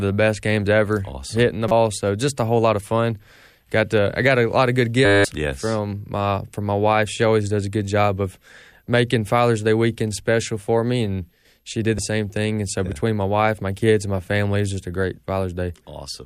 the best games ever, awesome. hitting the ball. So just a whole lot of fun got to, I got a lot of good gifts yes. from my from my wife. She always does a good job of making Father's Day weekend special for me, and she did the same thing. And so yeah. between my wife, my kids, and my family, it's just a great Father's Day. Awesome.